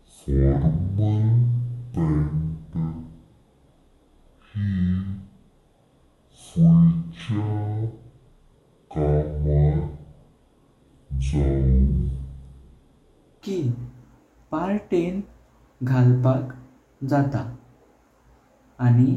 formal pant हि फुईच्या कामार जाऊं कि पार्टें घालपाक जाता आनी